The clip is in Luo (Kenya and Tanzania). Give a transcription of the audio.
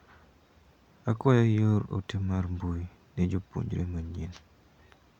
Akwayo ior ote mar mbui ne jopuonjre manyien.